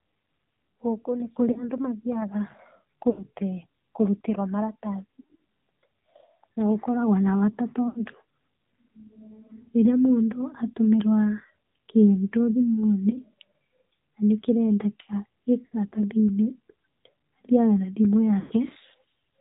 Gũkũ nĩkũrĩa andũ mathiaga kũrutĩrwa maratathi ,na gũkoragwa na bata tondũ rĩrĩa mũndũ atũmĩrũa kĩndũ thimũnĩ na nĩkĩrendeka gĩkaratathinĩ athiaga na thimũ yake